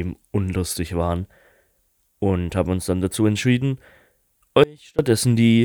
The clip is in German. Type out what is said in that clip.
unlustig waren. Und haben uns dann dazu entschieden, euch stattdessen die